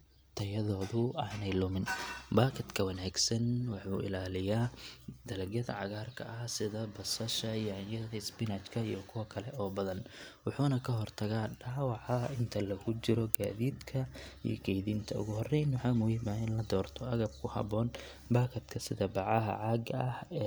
tayadoodu aanay lumin. Baakadka wanaagsan wuxuu ilaaliyaa dalagyada cagaarka ah sida basasha, yaanyada, isbinaajka iyo kuwo kale oo badan, wuxuuna ka hortagaa dhaawaca inta lagu jiro gaadiidka iyo kaydinta. Ugu horreyn, waxaa muhiim ah in la doorto agab ku habboon baakadka sida bacaha caaga ah ee